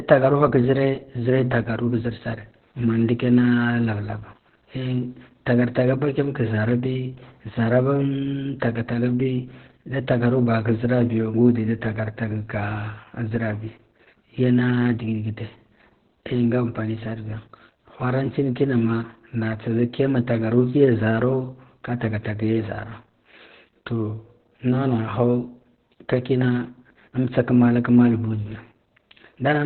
takaruha ka zire, zire takara ka zirsar man ndikena lavalava eh takartakaba kiyam ka zara bi zara ban takatakabi da takaru baha ki zira bi yo ngude da takara taka ka zirabi yena digid te nga ampani sar biya wharan tbinkin ama natsa zik kiyam takara kiya zaro kataka ya zara to nigha nighaho kakina amtsa kamalan kam al budni dena